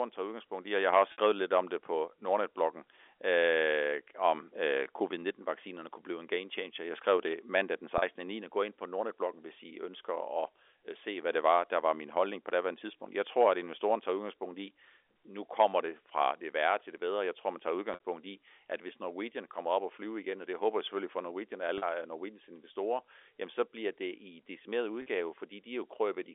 tager udgangspunkt i, og jeg har også skrevet lidt om det på Nordnet-bloggen, øh, om øh, covid-19-vaccinerne kunne blive en game changer. Jeg skrev det mandag den 16. 9. Gå ind på Nordnet-bloggen, hvis I ønsker at øh, se, hvad det var, der var min holdning på det tidspunkt. Jeg tror, at investoren tager udgangspunkt i, nu kommer det fra det værre til det bedre. Jeg tror, man tager udgangspunkt i, at hvis Norwegian kommer op og flyve igen, og det håber jeg selvfølgelig for Norwegian og alle øh, Norwegians investorer, jamen så bliver det i decimeret udgave, fordi de er jo krøbet i